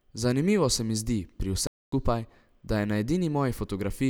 Zanimivo se mi zdi pri vsem skupaj, da je na edini moji fotografiji,